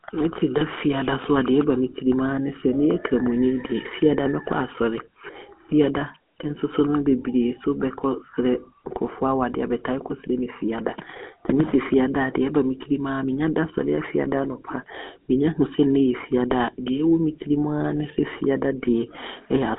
Sɛ me te da fiada a, deɛ ɛba me tirim aa ne sɛ, meyɛ Nkramoni yi deɛ, fiada mɛkɔ asɔre, fiada nso so no beberee nso bɛkɔ srɛ awareɛ a, bɛtae kɔsrɛ no fiada. Nti mete fiada a, deɛ ɛba me tirim aa, menya da sɔre fiada anɔpa a, menya hu sɛ nnyɛ yɛ fiada a, deɛ ɛwɔ me tirim aa ne sɛ fiada deɛ ɛyɛ